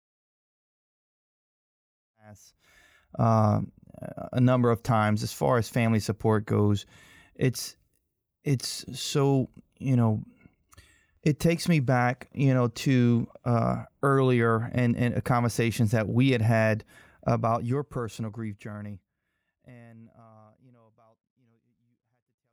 things that we you and I have talked about in the past. Uh, a number of times as far as family support goes. It's it's so you know it takes me back you know to uh, earlier and, and conversations that we had had about your personal grief journey and uh, you know about you know you had to tell